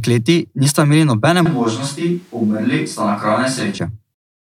Dekleti nista imeli nobene možnosti, umrli sta na kraju nesreče.